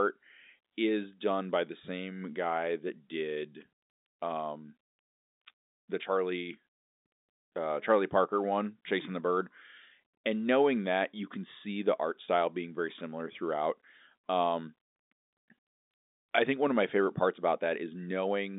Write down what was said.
art is done by the same guy that did um the Charlie uh Charlie Parker one, Chasing the mm-hmm. Bird. And knowing that, you can see the art style being very similar throughout. Um I think one of my favorite parts about that is knowing